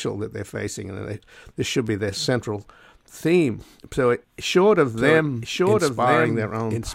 that they're facing, and they, this should be their central theme. So, it, short of them inspiring their own